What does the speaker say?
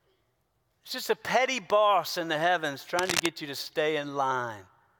It's just a petty boss in the heavens trying to get you to stay in line.